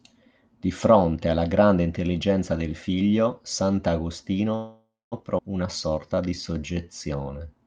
Di fronte alla grande intelligenza del figlio, sant'Agostino provò una sorta di soggezione.